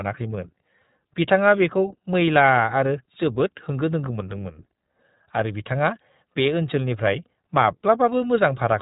मोनाखैमोन। बिथाङा बेखौ मैला आरो जोबोद होंगो-दोंगो मोनदोंमोन, आरो बिथाङा बै ओनसोलनिफ्राय माब्लाबाबो मोजां भाराखौ